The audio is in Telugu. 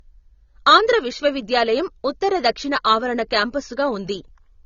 ఆంధ్ర విశ్వవిద్యాలయం ఉత్తరదక్షిణ ఆవరణ క్యాంపసుగా ఉంది.